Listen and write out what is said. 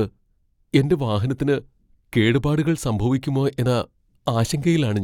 എന്റെ വാഹനത്തിന് കേടുപാടുകൾ സംഭവിക്കുമോ എന്ന ആശങ്കയിലാണ്